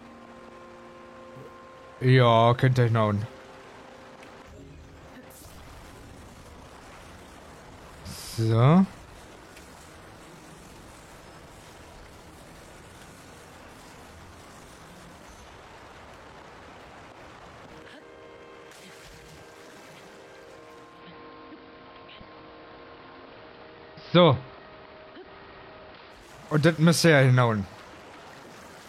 Ja, könnte ich noch. So. So. Und das müsste ihr ja hinhauen.